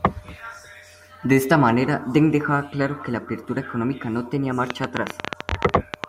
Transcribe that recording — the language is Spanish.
De esta manera, Deng dejaba claro que la apertura económica no tenía marcha atrás.